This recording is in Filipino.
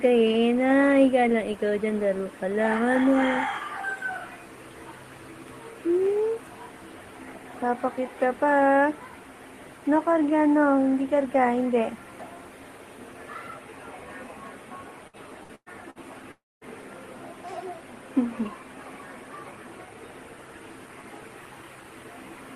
kakargahin. Ay, galang ikaw dyan. Daro ka lang. Ano? Hmm. Papakit ka pa. No, karga, no. Hindi karga. Hindi.